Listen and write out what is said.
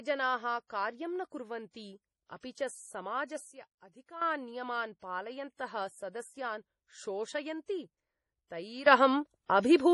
जनाः कार्यं न कुर्वन्ति अपि च समाजस्य अधिकान् नियमान् पालयन्तः सदस्यान् शोषयन्ति, तैरहम् अभिभूतः।